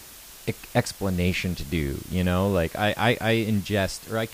e- explanation to do. You know, like I, I I ingest or I